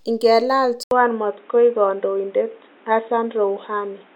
Ingelal tuan matkoik kandoindet [Hassan Rouhani}